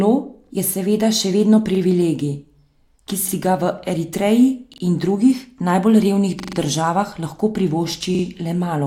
je seveda še vedno privilegij, ki si ga v Eritreji in drugih najbolj revnih državah lahko privošči le